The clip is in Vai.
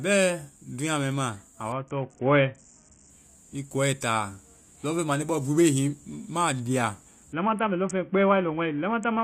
bɛ dunya mɛ ma, awa tɔŋ, kɔɛ. I kɔɛ taa. Lɔŋfeŋ mande bɔ gbi be hiŋi ma lia. Lamataŋ mɛ lɔŋfeŋ wae lɔŋ, lamataŋ ma